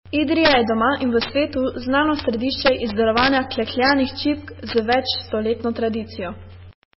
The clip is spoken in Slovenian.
Idrija je doma in v svetu znano središče izdelovanja klekljanih čipk, z večstoletno tradicijo.